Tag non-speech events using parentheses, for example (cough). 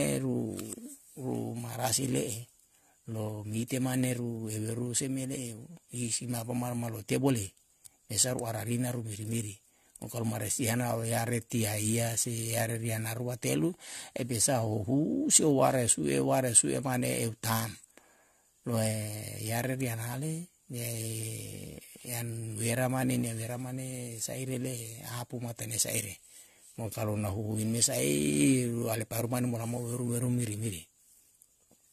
ru marasi le'e. lo mite mane ru heweru se me le'eo i si mabo malo malotia boleh mesa ru ararina ru miri miri, mo kalu marasi heanao yare tiahiya si yare ri ana rua telu e bisa hohu si ware sue ware sue mane ehu ta'm. loe yare ri anale niyae (hesitation) i an wera ni an wera mane saire le'e apu matane sa ere mo kalu na huhuin mesa ei (hesitation) ru alepa rumane molama eru weru miri miri